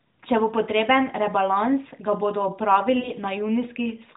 Če bo potreben rebalans, ga bodo opravili na junijski